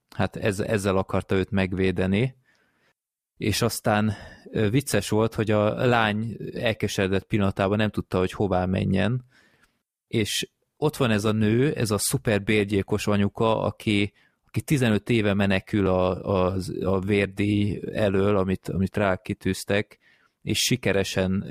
hát ez, ezzel akarta őt megvédeni, és aztán vicces volt, hogy a lány elkeseredett pillanatában nem tudta, hogy hová menjen, és ott van ez a nő, ez a szuper bérgyilkos anyuka, aki, aki 15 éve menekül a, a, a vérdíj elől, amit, amit rá kitűztek, és sikeresen